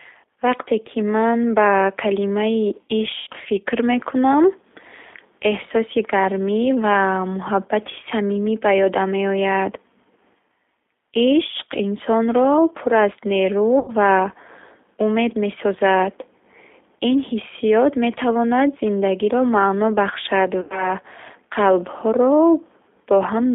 Вақте ки ман ба калимаи ишқ фикр мекунам, эҳсоси гармӣ ва муҳаббати самимӣ ба ёдам меояд. Ишқ инсонро пур аз нерӯ ва умед месозад. Ин ҳиссиёт метавонад зиндагиро маъно бахшад қалбҳоро бо ҳам